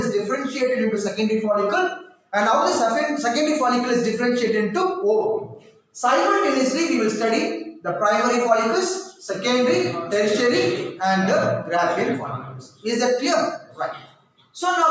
is differentiated into secondary follicle and how the secondary follicle is differentiated into ovum. Simultaneously, we will study the primary follicles, secondary, tertiary and the Graafian follicles. Is that clear? Right. So now